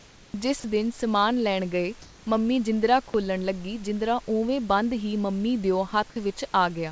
ਜਿਸ ਦਿਨ ਸਮਾਨ ਲੈਣ ਗਏ, ਮੰਮੀ ਜਿੰਦਰਾ ਖੋਲਣ ਲੱਗੀ ਜਿੰਦਰਾ ਓਵੇਂ ਬੰਦ ਹੀ ਮੰਮੀ ਦਿਓ ਹੱਥ ਵਿੱਚ ਆ ਗਿਆ.